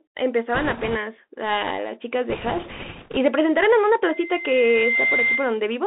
empezaban apenas la- las chicas de hash y se presentaron en una placita que está por aquí por donde vivo